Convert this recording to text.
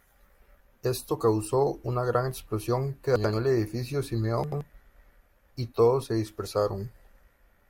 Esto causó una gran explosión que dañó el edificio Simeón, y todos se dispersaron.